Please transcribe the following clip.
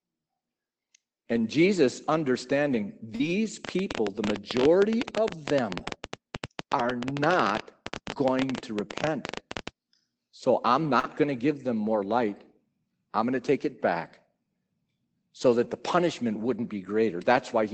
And Jesus, understanding these people, the majority of them, are not going to repent. So I'm not going to give them more light. I'm going to take it back so that the punishment wouldn't be greater. That's why he